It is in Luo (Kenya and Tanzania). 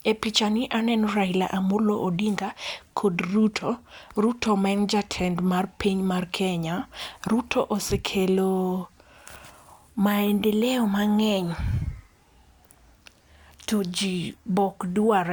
E picha ni, aneno Raila Amollo Odinga kod Ruto, Ruto maen jatend mar piny mar Kenya. Ruto osekelo meandeleo mang'eny to ji be okdware